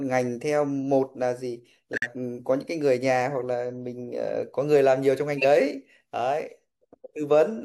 ngành theo một là gì là ừ, có những cái người nhà hoặc là mình ờ, có người làm nhiều trong ngành đấy đấy tư vấn